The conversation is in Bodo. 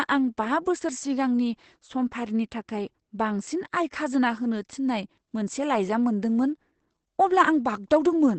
आं बा बोसोर सिगांनि समफारिनि थाखाय बांसिन आय खाजोना होनो थिन्नाय मोनसे लाइजाम मोनदोंमोन, अब्ला आं बाग्दावदोंमोन।